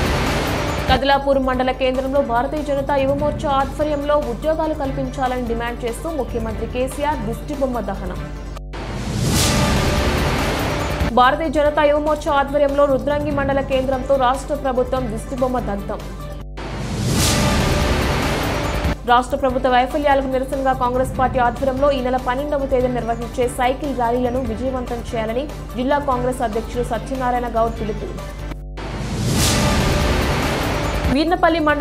కదిలాపూర్ మండల కేంద్రంలో భారతీయ జనతా యువమోర్చా ఆధ్వర్యంలో ఉద్యోగాలు కల్పించాలని డిమాండ్ చేస్తూ ముఖ్యమంత్రి కేసీఆర్ దిష్టిబొమ్మ దహనం భారతీయ జనతా యువమోర్చా ఆధ్వర్యంలో రుద్రంగి మండల కేంద్రంతో రాష్ట్ర ప్రభుత్వం దిష్టిబొమ్మ దగ్ధం రాష్ట్ర ప్రభుత్వ వైఫల్యాలకు నిరసనగా కాంగ్రెస్ పార్టీ ఆధ్వర్యంలో ఈ నెల పన్నెండవ తేదీ నిర్వహించే సైకిల్ ర్యాలీలను విజయవంతం చేయాలని జిల్లా కాంగ్రెస్ అధ్యక్షుడు సత్యనారాయణ గౌడ్ పిలుపు వీర్నపల్లి మండల